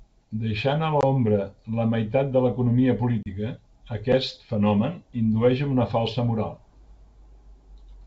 Deixant a l'ombra la meitat de l'economia política, aquest fenomen indueix a una falsa moral.